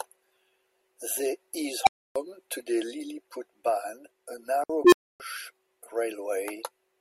The is home to the Liliputbahn, a narrow gauge railway.